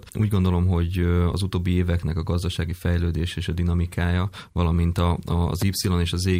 Úgy gondolom, hogy az utó utóbbi éveknek a gazdasági fejlődés és a dinamikája, valamint a, a, az Y és az Z